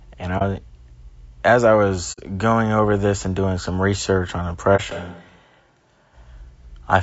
And I, as I was going over this and doing some research on depression, I